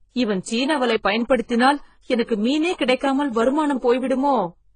இவன் சீன வலை பயன்படுத்தினால், எனக்கு மீனே கிடைக்காமல் வருமானம் போய்விடுமோ..